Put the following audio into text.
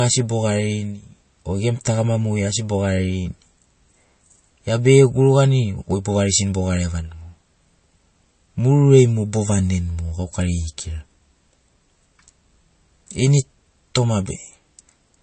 asi bogarerini o gemu tagama mogeri asi bogarerini gia be gurugani goi bovarigisini bogarevani mururiai mo bovaneni gauka geri kira ini toma be